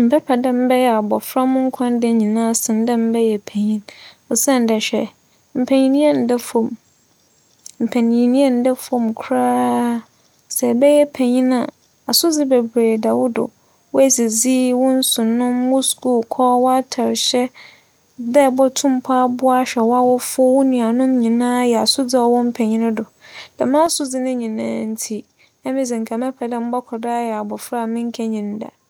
Mebɛpɛ dɛ mebɛyɛ abofra mo nkwa nda nyinara sen dɛ mebɛyɛ panyin osiandɛ hwɛ, mpanyinyɛ nnda famu. Mpanyinyɛ nnda famu koraa. Sɛ ebɛyɛ panyin a, asodzi beberee da wo do, woedzidzi, wo nsu no, wo skuulkͻ, w'atar hyɛ, dɛ ibotum aboa ahwɛ w'awofo, wo nuanom nyinara yɛ asodzi a ͻwͻ mpanyin do. Dɛ asodzi no nyinara ntsi, emi dze nka mbɛpɛ dɛ mobͻkͻ do ayɛ abofra a minnyin da.